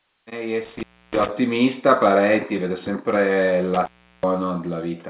Al e mei ottimista parei ti vede sempre ël buono d'la vita